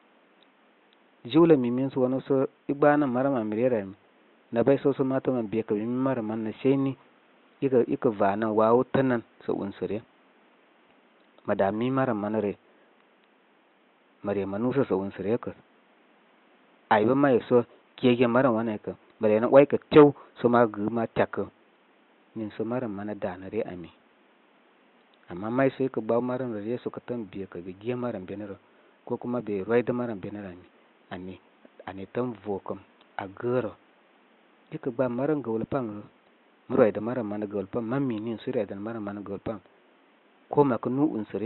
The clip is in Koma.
Jiwlə mimin sə wanu sə i gbanəm marəm ámi ryə rə ami. Nabay səw sə ma təə mən be kə be mi marəm ma nə sei nə i kə vanəm waa wow tənan sə unsə ryə, mə dá mi marəm manə rə. Mə re mə núsə sə unsə ryə kə. Ay ba may so gegən marəm wanə dy kə mə ren. Nak tew sə ma gɨ tyakə nii sə marəm mana danə ryə ani. Ama may so ikə gbaw marəm rə ryə səkə təə ən be kə be gé marəm be nə rə. Ko kuma be rwidə marəm benərə ani ani. Ani təəm vokəm. Agərə. Ikə gbam marəm gəwlə pam rə, mə rwidə marəm manə gaw lə pam mə mi niisə i rwidə nə marəm manə gaw lə pam ko mə kə nú unsə